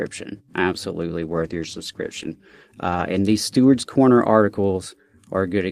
subscription. Absolutely worth your subscription. Uh, and these Stewards Corner articles are a good